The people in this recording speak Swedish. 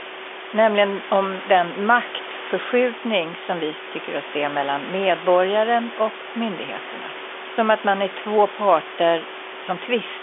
Nämligen om den maktförskjutning som vi tycker oss se mellan medborgaren och myndigheterna. Som att man är två parter som tvistar